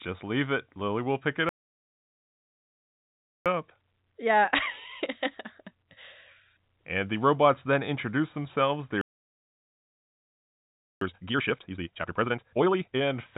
just leave it. Lily will pick it up. Yeah. And the robots then introduce themselves. There's Gearshift, he's the chapter president, Oily, and